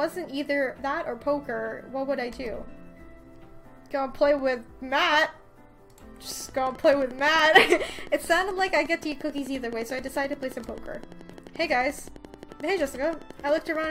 wasn't either that or poker, what would I do? Go and play with Matt. Just go and play with Matt. it sounded like I get to eat cookies either way, so I decided to play some poker. Hey guys, Hey, Jessica. I looked around